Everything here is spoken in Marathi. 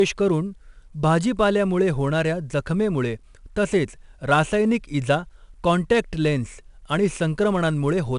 करून भाजीपाल्यामुळे होणाऱ्या जखमेमुळे, तसेच रासायनिक इजा, कॉन्टॅक्ट लेन्स आणि संक्रमणांमुळे